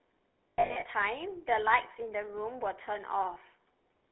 at that time the lights in the room were turned off